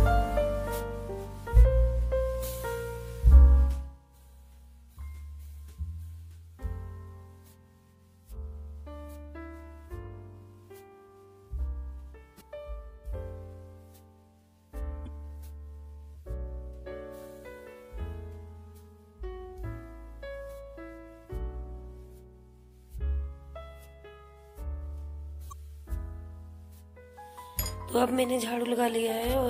तो अब मैंने झाड़ू लगा लिया है और